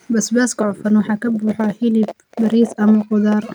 Basbaaska cufan waxaa ka buuxa hilib, bariis, ama khudaar.